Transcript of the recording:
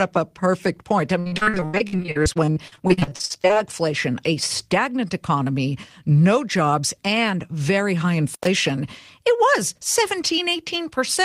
up a perfect point. I mean, during the Reagan years, when we had stagflation, a stagnant economy, no jobs, and very high inflation, it was 17, 18%.